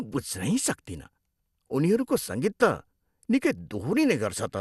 बुझ्नै सक्तिनँ। उनीहरूको सङ्गीत त निकै दोहोरिने गर्छ त।